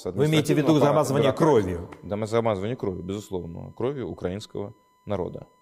Вы имеете в виду замазывание кровью? Да, замазывание кровью, безусловно, кровью украинского народа.